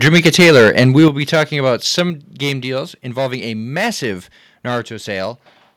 Jamika Taylor, and we will be talking about some game deals involving a massive Naruto sale.